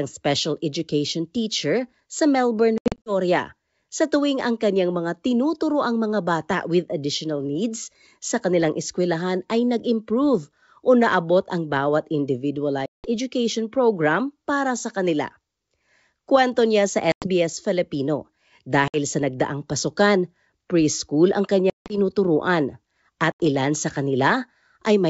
special education teacher sa Melbourne, Victoria, sa tuwing ang kanyang mga tinuturo ang mga bata with additional needs sa kanilang eskwelahan ay nag-improve o naabot ang bawat individualized education program para sa kanila. Kwento niya sa SBS Filipino, dahil sa nagdaang pasukan, preschool ang kanyang tinuturuan at ilan sa kanila ay may